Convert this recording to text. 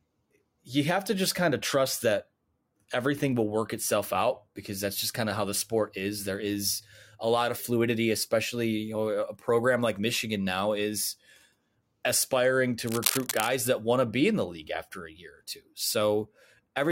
you have to just kind of trust that everything will work itself out because that's just kind of how the sport is. There is a lot of fluidity, especially you know, a program like Michigan now is aspiring to recruit guys that want to be in the league after a year or two. So